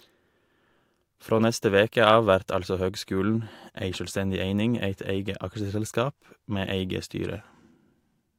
Frå neste veke av vert altså høgskulen ei sjølvstendig eining, eit eige aksjeselskap med eige styre.